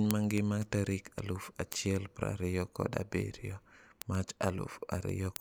mangima tarik aluf achiel prariyo kod abirio march aluf ariyokod